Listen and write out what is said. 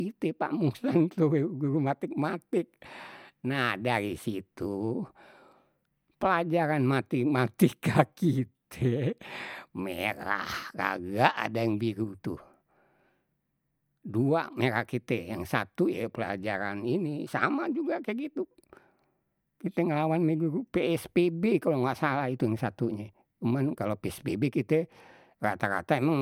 kite pak mus langsung guru matematik nah dari situ pelajaran matematika kite merah kagak ada yang biru tuh, dua merah kite yang satu ye pelajaran ini, sama juga kayak gitu, kite nglawan ame guru pspb kalau salah itu yang satunye cuman kalau pspb kite rata-rata emang